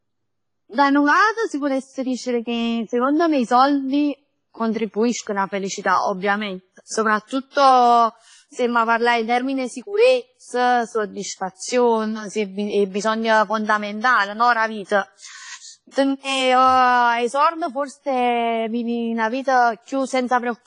da nu lat s' putess dicere che secondo me i soldi, contribuiscono alla felicità ovviament, soprattutto se amma parlà in termini 'e sicurezz, soddisfazion, 'e bisogn fondamental dà vit. Tenè 'e sord fors viv 'na vita chiù senza